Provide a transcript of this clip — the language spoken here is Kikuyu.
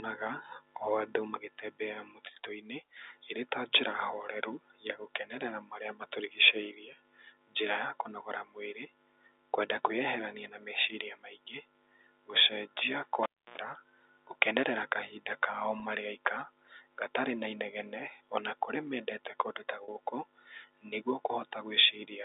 Nyonaga o andũ magĩtembea mũtitũ-inĩ ĩrĩ ta njĩra horeru ya gũkenerera marĩa matũrigicĩirie njĩra ya kũnogora mũĩrĩ kwenda kũĩyeherania na meciria maingĩ , gũcenjia kwa rĩera, gũkenerera kahinda kao marĩ aika gatarĩ na inegene ona kũrĩ mendete kũndũ ta gũkũ nĩgũo kũhota gwĩciria